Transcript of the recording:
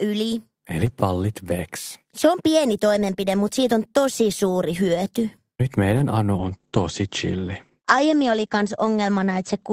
yli. Eli pallit veks. Se on pieni toimenpide, mutta siitä on tosi suuri hyöty. Nyt meidän Ano on tosi chilli. Aiemmin oli kans ongelmana, että se